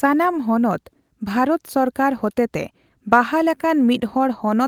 ᱥᱟᱱᱟᱢ ᱦᱚᱱᱚᱛ ᱵᱷᱟᱨᱚᱛ ᱥᱚᱨᱠᱟᱨ ᱦᱚᱛᱮᱛᱮ ᱵᱟᱦᱟᱞ ᱟᱠᱟᱱ ᱢᱤᱫᱦᱚᱲ ᱦᱚᱱᱚᱛ